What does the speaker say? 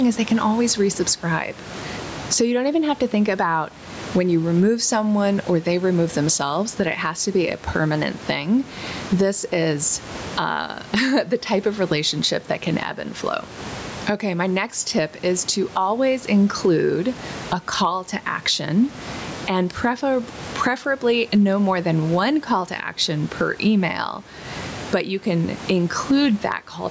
is they can always resubscribe. So you don't even have to think about when you remove someone or they remove themselves that it has to be a permanent thing. This is uh, the type of relationship that can ebb and flow. Okay, my next tip is to always include a call to action and prefer- preferably no more than one call to action per email, but you can include that call